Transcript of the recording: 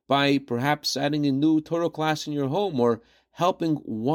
by perhaps adding a new Torah class in your home or helping one